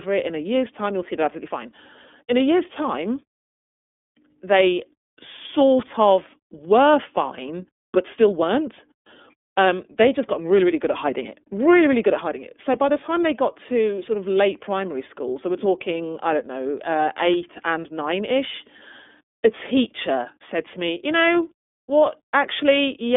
it. In a year's time, you'll see they're absolutely fine. In a year's time, they sort of were fine, but still weren't um, they just gotten really, really good at hiding it. Really, really good at hiding it. So by the time they got to sort of late primary school, so we're talking, I don't know, uh, eight and nine ish, a teacher said to me, you know what, actually,